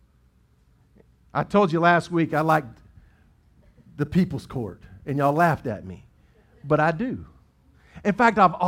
I told you last week I liked the people's court, and y'all laughed at me, but I do. In fact, I've